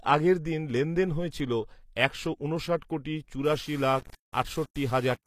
আগের দিন লেনদেন হয়েছিল একশো ঊনষাট কোটি চুরাশি লাখ আটষট্টি হাজার